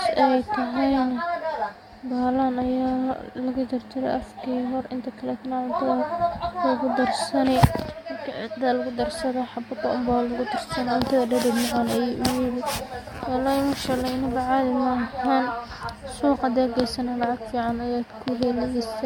eey tahayna bahalahan ayaa laga jarjaray afka hore inta kalana cuntada ayaa lagu darsani, xabadoo unba lagu darsani cunada dhadhan macan beey uyeeli wallahi manshalah inaba caadi maahan suuqa hadadgesana lacag fican ayaad kahelesaa